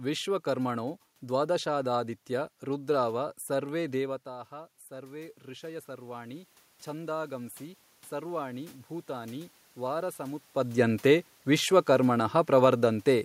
ವಿಶ್ವಕರ್ಮಣೊ ದ್ವಾದಶಾದಾದಿತ್ಯಾ ರುದ್ರಾವ ಸರ್ವೇ ದೇವತಾಃ ಸರ್ವೇ ಋಷಯಸರ್ವಾಣಿ ಛಂಧಾಗಂಸಿ ಸರ್ವಾಣಿ ಭೂತಾನಿ ವಾರಸಮುತ್ಪದ್ಯಂತೆ ವಿಶ್ವಕರ್ಮಣಃ ಪ್ರವರ್ದಂತೆ